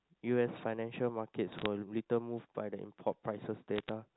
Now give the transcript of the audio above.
U S financial markets were little moved by the import prices data